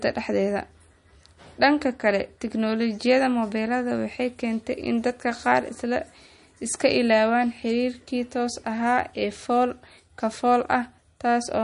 daxdeda, danka kale teknologiyada mobelada waxay kente in dad qar iska iloban xarirka sii tos ah ee fol ka fol ah tasi oo